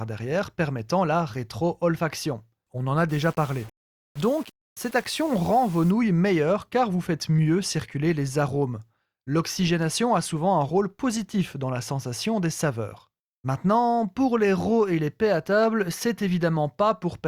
derrière, permettant la rétro-olfaction. On en a déjà parlé. Donc, cette action rend vos nouilles meilleures car vous faites mieux circuler les arômes. L'oxygénation a souvent un rôle positif dans la sensation des saveurs. Maintenant, pour les rots et les paix à table, c'est évidemment pas pour